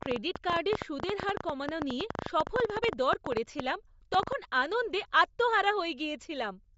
Credit কার্ডে সুদের হার কমানো নিয়ে সফলভাবে দর করেছিলাম তখন আনন্দে আত্মহারা হয়ে গিয়েছিলাম।